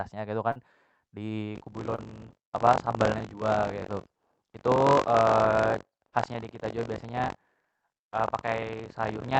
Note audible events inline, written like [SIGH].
nya ketu kan di kubui lawan apa sambal nya jua ketu, itu [HESITATION] khas nya jua dikita pakai sayurnya bisa